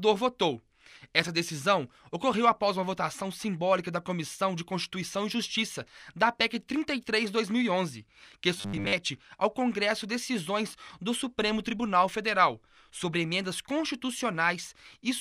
votou. Essa decisão ocorreu após uma votação simbólica da Comissão de Constituição e Justiça, da PEC 33-2011, que submete ao Congresso decisões do Supremo Tribunal Federal sobre emendas constitucionais e